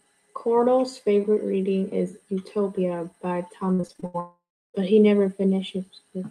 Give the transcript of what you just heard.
Corto's favourite reading is "Utopia" by Thomas More, but he never finishes it.